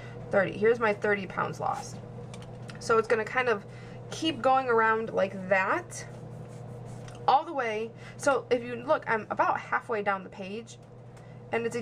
30. Here's my 30 pounds lost. So it's going to kind of keep going around like that all the way. So if you look, I'm about halfway down the page and it's